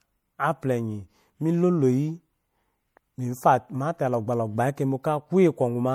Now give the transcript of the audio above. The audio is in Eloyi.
apula enyi mo lolo yi, mifyo mata lo gba yi kembo ka kuye kwɔgwú ma